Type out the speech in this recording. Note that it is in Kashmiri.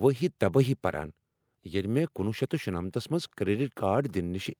وٲہی تبٲہی پران ییلہِ مےٚ کُنوُہ شیتھ شُنمتھ منٛز کریڈٹ کارڈ دنہٕ نش